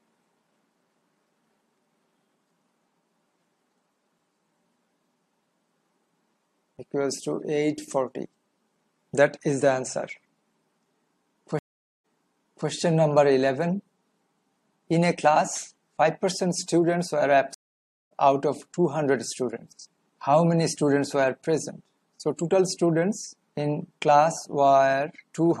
equals to 840 that is the answer question number 11 in a class 5% students were absent out of 200 students how many students were present so total students in class were